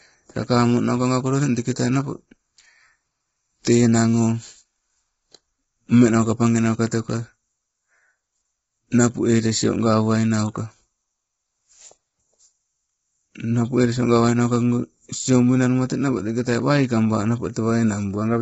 teng kamong nauka gaukolo teng teketai napo, te enang oh, menauka page nauka napuelesio gauwainauka, napuelesio gau wainauka siobui nanuma teng napoka teketai waikaba napo tewa enangbuai